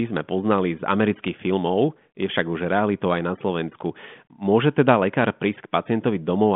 sme poznali z amerických filmov, je však už realitou aj na Slovensku. Môže teda lekár prísť k pacientovi domov